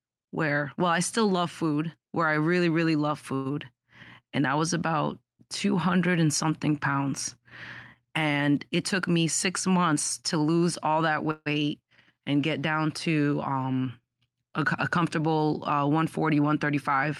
where, well, I still love food, where I really, really love food. And I was about 200 and something pounds. And it took me six months to lose all that weight and get down to um, a, a comfortable uh, 140, 135.